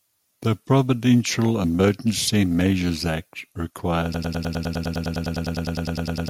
The provincial Emergency Measures Act requires